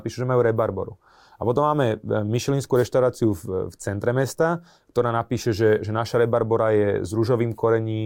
napíšu, že majú rebarboru. A potom máme e, myšelinskú reštauráciu v, v centre mesta, ktorá napíše, že, že naša rebarbora je s rúžovým korením,